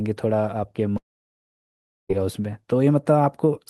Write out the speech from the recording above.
थोड़ा आपके मॉम लगेगा उसमें तो ये मतलब आपको